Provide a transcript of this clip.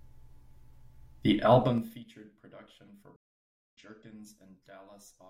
The album featured production from Jerkins and Dallas